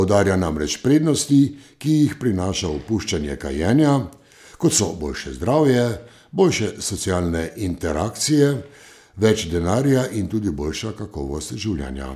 Poudarja namreč prednosti, ki jih prinaša opuščanje kajenja, kot so boljše zdravje, boljše socialne interakcije, več denarja in tudi boljša kakovost življenja.